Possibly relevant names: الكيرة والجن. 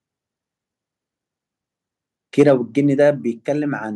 كيرة والجن ده بيتكلم عن